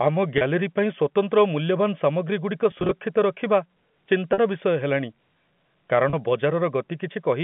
ଆମ ଗ୍ୟାଲେରୀ ପାଇଁ ସ୍ଵତନ୍ତ୍ର ଓ ମୂଲ୍ୟବାନ ସାମଗ୍ରୀଗୁଡ଼ିକ ସୁରକ୍ଷିତ ରଖିବା ଚିନ୍ତାର ବିଷୟ ହେଲାଣି, କାରଣ ବଜାରର ଗତି କିଛି କହି